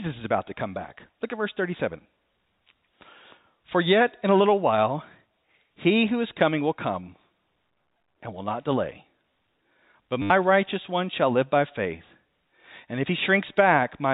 is about to come back. Look at verse 37. For yet in a little while, he who is coming will come and will not delay. But my righteous one shall live by faith. And if he shrinks back, my